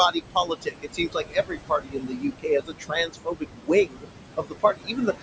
body politic. It seems like every party in the UK has a transphobic wing of the party, even the